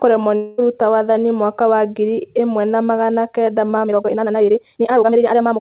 kũremwo kũruta wathani mwaka wa ngiri ĩmwe na magana kenda ma mĩrongo ĩnana na ĩrĩ, nĩ aarũgamĩrĩire arĩa maamũkararagia.